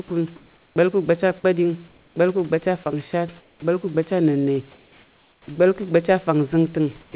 atukun, ìgbá̱l ka̱ ugba̱pchi kpa̱ɗing, ìgbá̱l ka̱ ugba̱pchi afangshat, ìgbá̱l ka̱ ugba̱pchi anna̱nə, ìgbá̱l ka̱ ugba̱pchi afangzəntəng,